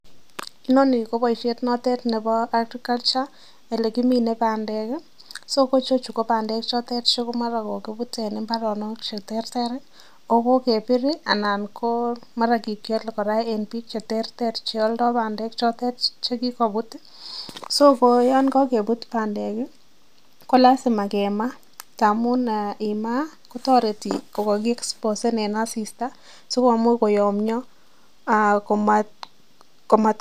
Inoni ko boishet notet nebo agriculture elekimine bandek, so ko chechu ko bandek chotet chemara kokibut en imbaronok cheterter oo ko kebir anan komara kikiole kora en biik cheterter cheoldo bandek chotet chekikobut, so koyoon kokebut bandek ko lazima kemaa ndamun imaa kotoreti ko koki exposen en asista sikomuch koyomnyo komat